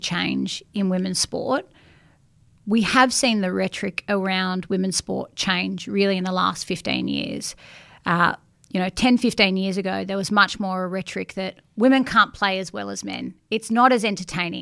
change in women's sport, we have seen the rhetoric around women's sport change really in the last 15 years. Uh, you know, 10, 15 years ago, there was much more a rhetoric that women can't play as well as men. It's not as entertaining.